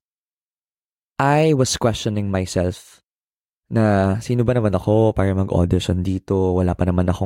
I was questioning myself na sino ba naman ako para mag-audition dito? Wala pa naman akong